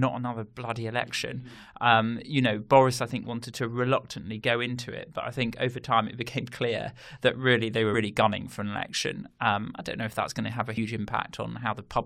not another bloody election. Mm-hmm. Um, you know Boris I think wanted to reluctantly go into it, but I think over time it became clear that really they were really gunning for an election. Um, I don't know if that's going to have a huge impact on how the public